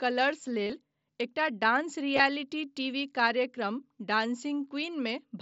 Colors लेल एकटा dance reality TV कार्यक्रम डांसिंग क्वीनमे